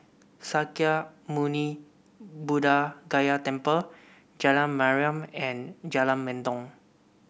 Sakya Muni Buddha Gaya Temple Jalan Mariam and Jalan Mendong